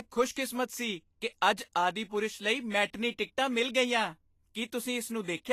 ਖੁਸ਼ਕਿਸਮਤ ਸੀ ਕਿ ਅੱਜ "ਆਦਿਪੁਰਸ਼" ਲਈ ਮੈਟਨੀ ਟਿਕਟਾਂ ਮਿਲ ਗਈਆਂ। ਕੀ ਤੁਸੀਂ ਇਸ ਨੂੰ ਦੇਖਿਆ?